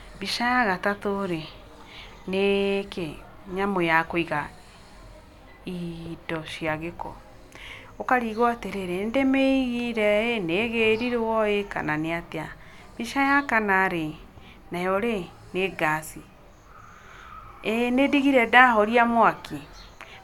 ya gatatũ rĩ nĩnyamũ ya kũiga indo cia gĩko ũkarĩgwa atĩrĩrĩ, nĩ ndĩmĩigire ĩĩ?,nĩgĩrirwe ĩĩ? kana nĩatia, mbica cia ya kana rĩ nayo rĩ nĩ ngaci, ĩĩ nĩndigire ndahoria mwaki?